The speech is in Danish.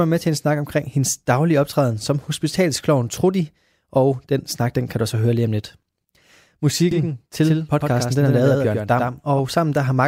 er med til en snak omkring hendes daglige optræden som hospitalskloven Trudy, og den snak, den kan du så høre lige om lidt. Musikken til podcasten, den er lavet af Bjørn Dam, og sammen der har